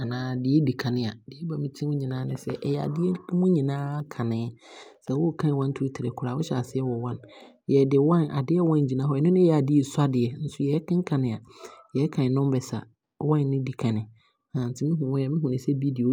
anaa deɛ edikan a, deɛ ɛba me tirim aa ne sɛ ɛyɛ adeɛ mu nyinaa kane, sɛ wookane 1,2,3 koraa a, wohyɛ aseɛ wɔ 1, yɛde 1 gyina hɔ, ɛno ne yɛ adeɛ a ɛsus deɛ nso yɛɛkenkane a ne yɛɛkane numbers a, 1 ne di kane, nti mehunu 1 a, mehunu no sɛ bi deɛ